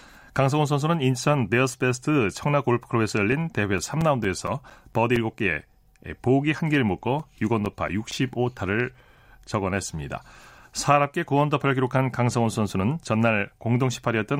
강성훈 선수는 인천 네어스베스트 청라골프클럽에서 열린 대회 3라운드에서 버디 7개에 보기 1개를 묶어 6원 높아 65타를 적어냈습니다. 사납게 9원더파를 기록한 강성훈 선수는 전날 공동 18위였던